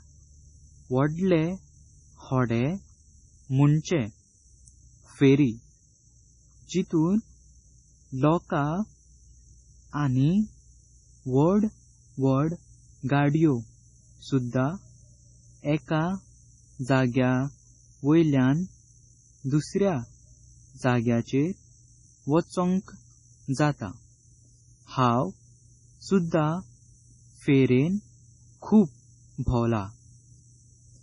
वडले होडे मुँचे फेरी जिथून लोक। आणि वड वड गाडीयों सुद्धा एका जाग्या वाल्यान दुस्या जाग्याच्या वचुंक जाता। हांव सुद्धा फेरीं खुब भोवला